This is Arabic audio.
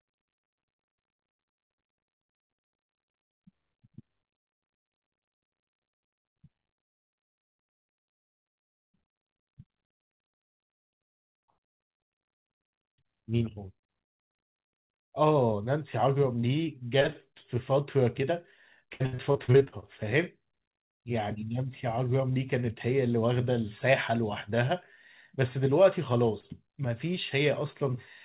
مين هو اه نانسي عجرم دي جت في فترة كده كانت فترتها فاهم يعني نانسي عجرم دي كانت هي اللي واخدة الساحة لوحدها بس دلوقتي خلاص مفيش هي أصلا